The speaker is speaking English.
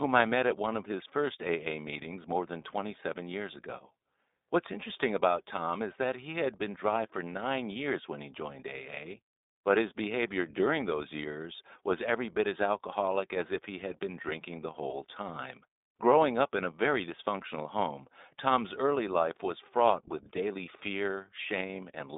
whom I met at one of his first AA meetings more than 27 years ago. What's interesting about Tom is that he had been dry for nine years when he joined AA, but his behavior during those years was every bit as alcoholic as if he had been drinking the whole time. Growing up in a very dysfunctional home, Tom's early life was fraught with daily fear, shame, and